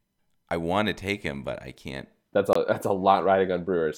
I want to take him, but I can't. That's a that's a lot riding on Brewers.